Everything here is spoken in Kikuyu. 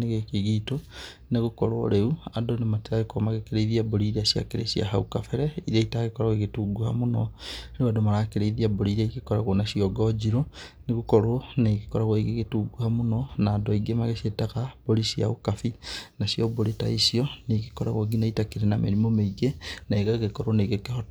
gĩkĩ gitũ nĩ gũkorwo rĩu andũ matiragĩkorwo magĩkĩrĩithia mbũri iria ciakĩrĩ cia hau kabere iria citagĩkoragwo igĩtunguha mũno, rĩu andũ marakĩrĩithia mbũri iria igĩkoragwo na ciongo njirũ, nĩ gũkorwo nĩ igĩkoragwo igĩgĩthunguha mũno, na andũ aingĩ magĩciĩtaga mbũri cia ũkabi. Nacio mbũri ta icio, nĩ igĩkoragwo nginya itakĩrĩ na mĩrimũ mĩingĩ na igagĩkorwo nĩ igĩkĩhotaga